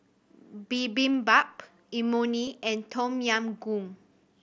Bibimbap Imoni and Tom Yam Goong